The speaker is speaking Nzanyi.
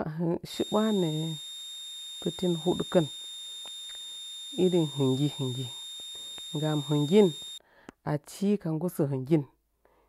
shiɓwaa nə’ə pətin huɗkɨn, irin hɨnggi hɨnggi nggaru hɨnggin, adihii ka nggosə hɨggin,